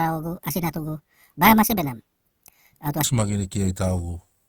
garagogu asi natugu bara mase benamo au tu asima gene kiragitagogu